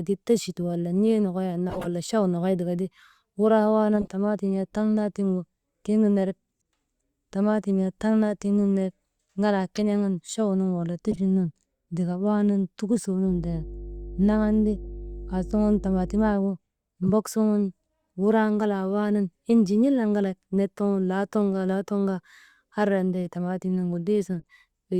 misil techit wala, n̰ee nokoy annaa wala chay nokoy tika ti wuraa waanan tamaatim yak taŋ naa tiŋgu « hesitation » tiŋ nun ner ŋalaa ken̰eŋan chaw nun, wala tachit nun tika waanan tukusoo nun ndayan naŋan ti aasuŋun tamaatimaayegu mbok suŋun wuraa ŋalaa waanan enjii n̰iiliŋalaa let tuŋun laa ton kaa, laa ton kaa, andriyan ti wey tamaatim nuŋgu wey lii sun, wey